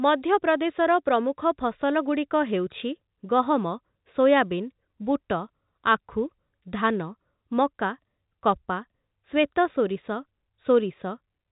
ମଧ୍ୟପ୍ରଦେଶର ପ୍ରମୁଖ ଫସଲଗୁଡ଼ିକ ହେଉଛି ଗହମ, ସୋୟାବିନ୍, ବୁଟ, ଆଖୁ, ଧାନ, ମକା, କପା, ଶ୍ଵେତସୋରିଷ, ସୋରିଷ